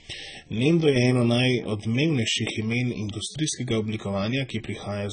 Nendo je eno najodmevnejših imen industrijskega oblikovanja, ki prihaja